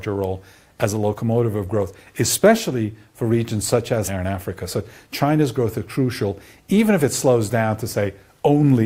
role, as a locomotive of growth, especially for regions such as Saharan Africa. So China's growth is crucial, even if it slows down to, say, only